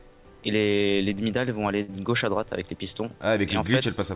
Et les, les demi-dalles vont aller de gauche à droite avec les pistons. Ah, avec le glitch, elles passent à